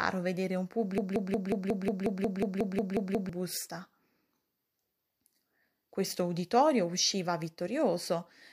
raro vedere un pubblico robusta. Questo uditorio usciva vittorioso,